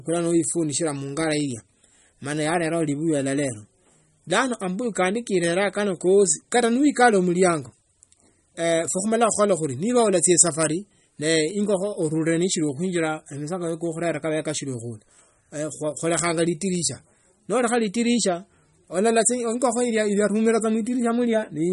lilala ilo, bulano amabuyu kandi kerela kano kosi kata noikale mlango ifwe khumalo khukhola khusi nibola echie khusafari ne ingokho urule no ishila khuinjiro masaa kawe khorela kashili khuola khulekha lidirisha nolekha lidirisha olola saa ingokho, ingokho ilarumola saa mudirisha neinjira